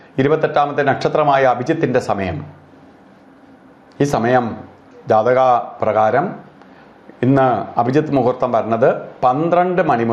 ഇരുപത്തെട്ടാമത്തെ നക്ഷത്രമായ അഭിജിത്തിൻ്റെ സമയം ഈ സമയം ജാതക പ്രകാരം ഇന്ന് അഭിജിത്ത് മുഹൂർത്തം വരുന്നത് പന്ത്രണ്ട് മണി